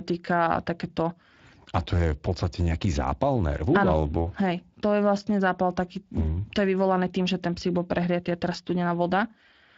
a takéto. A to je v podstate nejaký zápal nervu? Ano, alebo... hej, to je vlastne zápal taký, mm. to je vyvolané tým, že ten psík bol prehriatý a teraz studená voda.